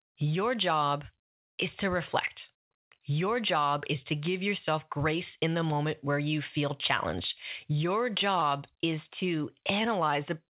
Your job is to reflect. Your job is to give yourself grace in the moment where you feel challenged. Your job is to analyze